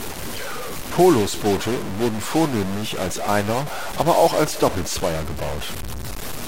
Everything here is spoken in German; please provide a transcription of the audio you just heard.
Pohlus-Boote wurden vornehmlich als Einer, aber auch als Doppelzweier gebaut.